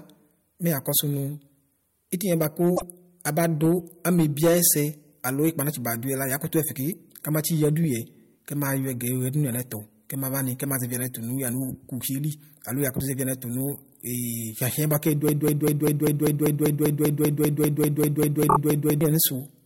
akɔna